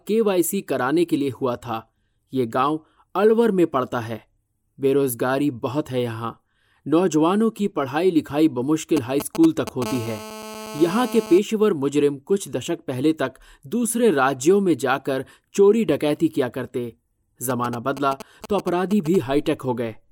KYC कराने के लिए हुआ था ये गांव अलवर में पड़ता है बेरोजगारी बहुत है यहाँ नौजवानों की पढ़ाई लिखाई बमुश्किल हाई स्कूल तक होती है यहाँ के पेशेवर मुजरिम कुछ दशक पहले तक दूसरे राज्यों में जाकर चोरी डकैती किया करते जमाना बदला तो अपराधी भी हाईटेक हो गए